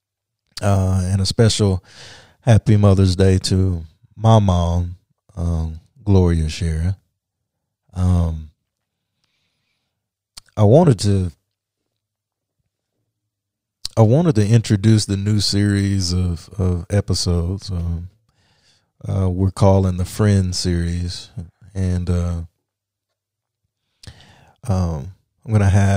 Uh, and a special happy Mother's Day to my mom, um, Gloria Sherrer. Um, I wanted to I wanted to introduce the new series of, of episodes. Um, uh, we're calling the Friend series, and uh, um, I'm gonna